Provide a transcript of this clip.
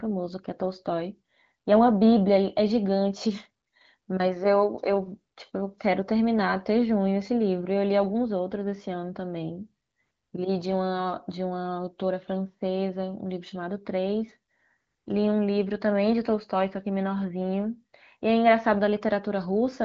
famoso, que é Tolstói. E é uma bíblia, é gigante. Mas eu, eu, tipo, eu quero terminar até junho esse livro. Eu li alguns outros esse ano também. Li de uma, de uma autora francesa, um livro chamado Três. Li um livro também de Tolstói, só que menorzinho. E é engraçado da literatura russa